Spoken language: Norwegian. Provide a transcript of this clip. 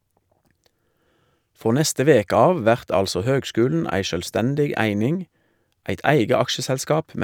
Frå neste veke av vert altså høgskulen ei sjølvstendig eining, eit eige aksjeselskap